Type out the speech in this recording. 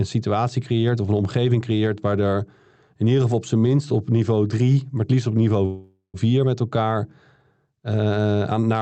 situatie creëert of een omgeving creëert waar er in ieder geval op zijn minst op niveau 3, maar het liefst op niveau 4 met elkaar eh, aan, naar